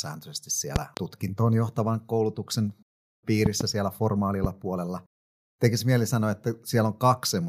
pääsääntöisesti siellä tutkintoon johtavan koulutuksen piirissä siellä formaalilla puolella, tekisi mieli sanoa, että siellä on kaksi semmoista